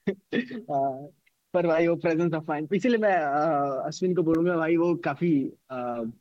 पर भाई वो प्रेजेंस ऑफ माइंड इसीलिए मैं आ, अश्विन को बोलूंगा भाई वो काफी